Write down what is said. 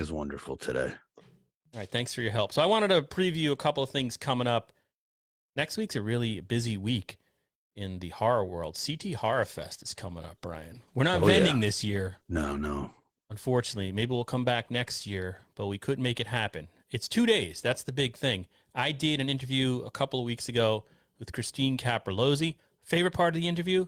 is wonderful today. All right, thanks for your help. So I wanted to preview a couple of things coming up. Next week's a really busy week in the horror world. CT Horror Fest is coming up, Brian. We're not oh, vending yeah. this year. No, no. Unfortunately, maybe we'll come back next year, but we could not make it happen. It's two days. That's the big thing. I did an interview a couple of weeks ago with Christine Caprolozzi. Favorite part of the interview?